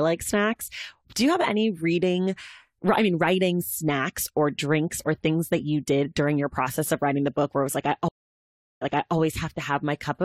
like snacks. Do you have any reading? I mean, writing snacks or drinks or things that you did during your process of writing the book where it was like, I always have to have my cup